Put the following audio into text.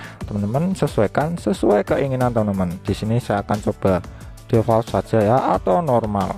teman-teman sesuaikan sesuai keinginan teman-teman di sini saya akan coba default saja ya atau normal